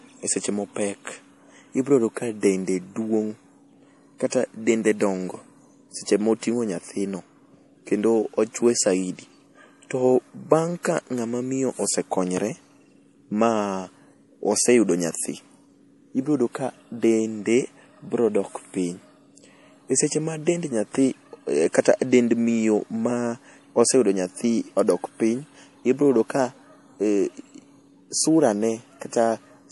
e seche mopek ibiro yudo ka dende duong' kata dende donge seche moting'o nyathino kendo ochue saidi to bang' ka ng'ama miyo osekonyore ma oseyudo nyathi, ibiro yudo ka dende biro dok piny,e seche a dend miyo ma oseyudo nyathi odok piny ibiro yudo ka sura ne kata